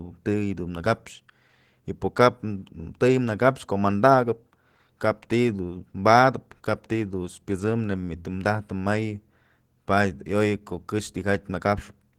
dun tëy dun nakapxë y po kap tëy nëkapxyë ko'o mëndakëp kapty dun badëp kap ti'i dun pyësëmëp neyb bi'i tëm taj të mayën y padyë dunyoyë ko'o këxë tijatyë nëkapxëp